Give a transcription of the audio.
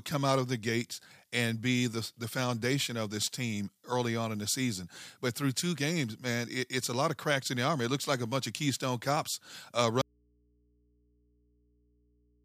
come out of the gates and be the, the foundation of this team early on in the season. But through two games, man, it, it's a lot of cracks in the armor. It looks like a bunch of Keystone cops uh, running